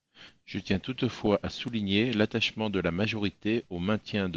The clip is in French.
Je tiens toutefois à souligner l’attachement de la majorité au maintien de